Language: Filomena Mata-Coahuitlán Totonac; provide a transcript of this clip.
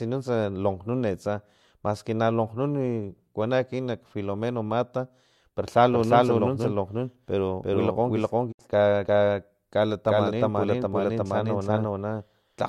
lokgnun atsa maski na lunkgnun wana ekinan filomeno mata para lhalununts lonkgnun pero wilakgo kilh ka kalatamatnin pulatamatnin lha nawana tlak